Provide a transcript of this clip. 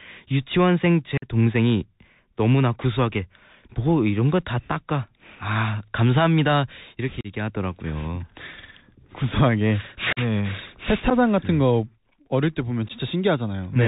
유치원생 제 동생이 너무나 구수하게 뭐 이런 거 다 닦아 아 감사합니다 이렇게 얘기하더라고요. 구수하게 네. 세차장 같은 거 어릴 때 보면 진짜 신기하잖아요.